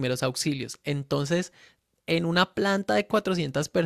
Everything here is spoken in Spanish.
primeros auxilios. Entonces, en una planta de 400